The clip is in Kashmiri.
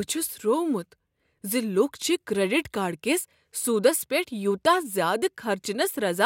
چھُس روومت زِ لوٗكھ چھِ كریڈِٹ كارڈ كِس سوُدس پیٹھ یوٗتاہ زیادٕ خرچنس